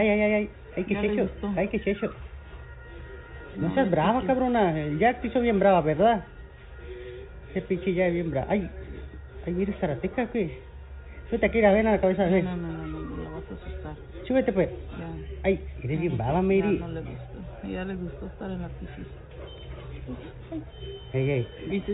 Ay, ay, ay, ay, que checho. Ay, que checho. No, seas brava, cabrona. El Jack hizo bien brava, ¿verdad? Ese pinche ya es bien brava. Ay, ay, eres zarateca, pues. Súbete aquí, la vena a la cabeza, ven. No, no, no, no, no, la vas a asustar. Súbete, pues. Ay, eres bien brava, Mary. no le gusta. A ella le gustó estar en la piscis. Hey, hey. Piscis,